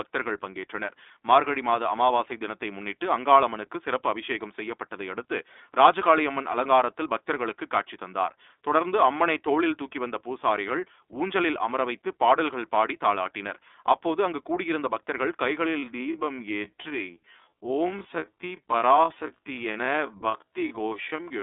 பக்தர்கள் பங்கேற்றனர் மார்கழி மாத அமாவாசை தினத்தை முன்னிட்டு அங்காளம்மனுக்கு சிறப்பு அபிஷேகம் செய்யப்பட்டதை அடுத்து ராஜகாளியம்மன் அலங்காரத்தில் பக்தர்களுக்கு காட்சி தந்தார் தொடர்ந்து அம்மனை தோளில் தூக்கி வந்த பூசாரிகள் ஊஞ்சலில் அமர வைத்து பாடல்கள் பாடி தாளாட்டினர் அப்போது அங்கு கூடியிருந்த பக்தர்கள் கைகளில் தீபம் ஏற்றி ஓம் சக்தி பராசக்தி என பக்தி கோஷம்